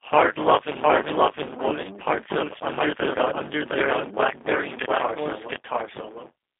"Hard Lovin' Woman" includes parts of "Under the Gun" during Blackmore's guitar solo.